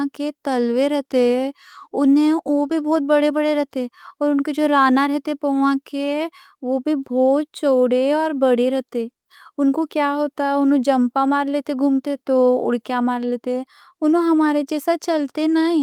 کے تلوے رہتے، وہ بھی بہت بڑے بڑے رہتے، اور ان کی رانیں بھی بہت چوڑی اور بڑی رہتی۔ انکوں کیا ہوتا، جمپا مار لیتے، گھومتے تو اڑکیا مار لیتے۔ انہوں ہمارے جیسا چلتے نہیں،